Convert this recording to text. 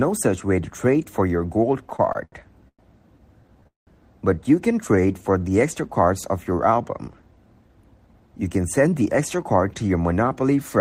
no such way to trade for your gold card. But you can trade for the extra cards of your album. You can send the extra card to your Monopoly